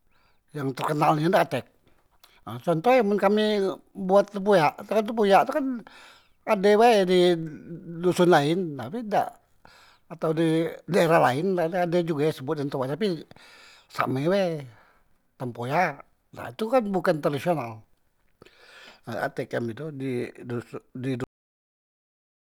yang terkenal nian dak tek ha contoh e men kami mbuat tempoyak, tempoyak tu kan ade bae di doson laen ha tapi dak, atau di daerah laen ha ade juge yang di sebot ngan tempoyak tapi same bae tempoyak, ha itu kan bukan tradisional ha katek kami tu di